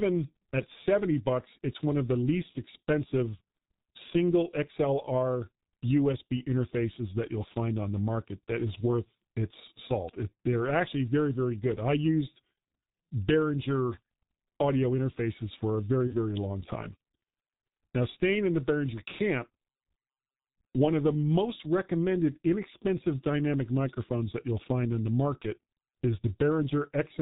even at 70 bucks, it's one of the least expensive single XLR USB interfaces that you'll find on the market that is worth its salt. It, they're actually very, very good. I used Behringer audio interfaces for a very, very long time. Now, staying in the Behringer camp, one of the most recommended inexpensive dynamic microphones that you'll find in the market is the Behringer